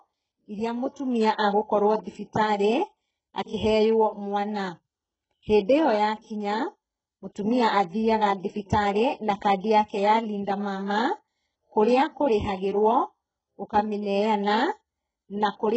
iria mũtumia agũkorwo thibitarĩ akĩheywo mwana. Hindĩ ĩyo yakinya mũtumia athiyaga thibitarĩ na kandi yake ya Linda Mama, kũrĩa kũrĩhagĩrwo ũkamĩneyana na kũrĩa